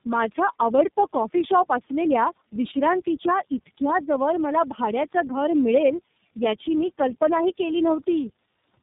माझं आवडतं coffee shop असलेल्या 'विश्रांती'च्या इतक्या जवळ मला भाड्याचं घर मिळेल याची मी कल्पनाही केली नव्हती.